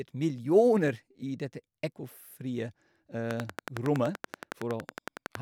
millioner i dette ekkofrie rommet for å